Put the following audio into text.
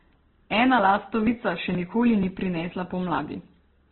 Ena lastovica še nikoli ni prinesla pomladi.